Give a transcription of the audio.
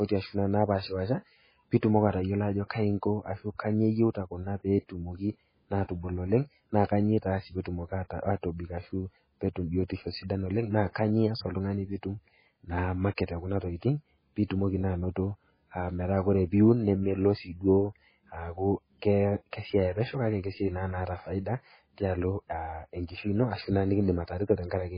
ashu naa naapaashipaasha pee itumoki atayolo ajo kai inko ashu kanyoo eyeuta kuna pee tumoki atubul oleng, naa kanyoo eitaasi peetumoki atobik ashu pee etum biotisho sidan oleng naa kanyoo ias oltung'ani pee itum naa market e kuna tokitin pee itumoki naa ainoto metaa ore piun nemelo sii duo aaku kesiai e pesho kake kesiai naa naata faida tialo naa enkishui ino ashu naa nekindim atareto tenkarake